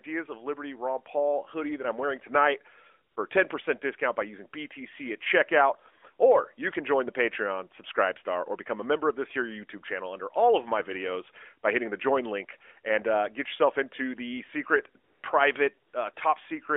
ideas of Liberty Ron Paul hoodie that I'm wearing tonight for a 10% discount by using BTC at checkout. Or you can join the Patreon, subscribe star, or become a member of this here YouTube channel under all of my videos by hitting the join link and uh, get yourself into the secret, private, uh, top secret